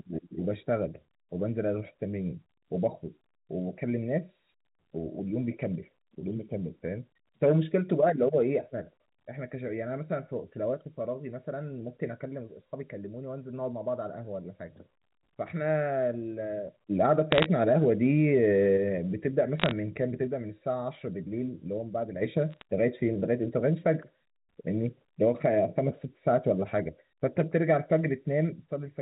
وبشتغل وبنزل اروح التمرين وبخرج وبكلم ناس و- واليوم بيكمل واليوم بيكمل فاهم بس هو مشكلته بقى اللي هو ايه احنا احنا كش... يعني انا مثلا في في الاوقات فراغي مثلا ممكن اكلم اصحابي يكلموني وانزل نقعد مع بعض على القهوة ولا حاجة فاحنا ال- القعده بتاعتنا على القهوه دي آه، بتبدا مثلا من كام بتبدا من الساعه 10 بالليل اللي هو من بعد العشاء لغايه فين لغايه انت لغايه الفجر يعني اللي هو خ- خمس ست ساعات ولا حاجه فانت بترجع الفجر تنام تصلي الفجر